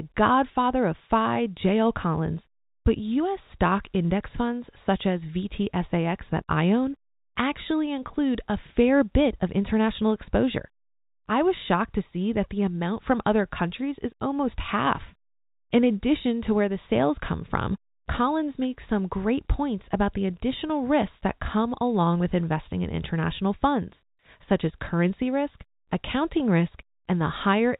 godfather of FI J.L. Collins, but U.S. stock index funds such as VTSAX that I own actually include a fair bit of international exposure. I was shocked to see that the amount from other countries is almost half. In addition to where the sales come from, Collins makes some great points about the additional risks that come along with investing in international funds, such as currency risk, accounting risk, and the higher